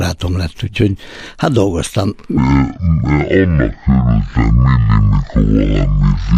barátom lett, úgyhogy hát dolgoztam. Annak örültem mindig, mikor valami